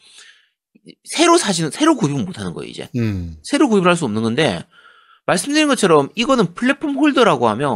새로 사시는 새로 구입은 못하는 거예요 이제. 음. 새로 구입을 할 수 없는 건데 말씀드린 것처럼 이거는 플랫폼 홀더라고 하면